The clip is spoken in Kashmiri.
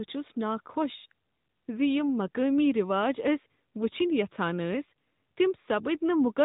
چھُس ناخۄش ز یم مقٲمی ریواج أسۍ وٕچھنہِ یژھان ٲسۍ تِم سپٕدۍ نہٕ